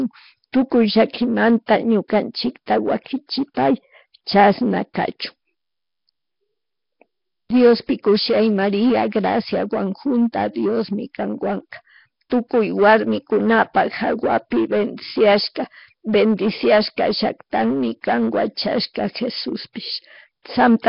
tukuy llakimanta ñukanchikta waquichipay chashna kachun. Diospi kushiay María graciaswan junda, diosmi kanwanka tukuy warmikunapak jawapi bendesiashka, bendeshiashka llakctami kan wachashka jesuspish Santa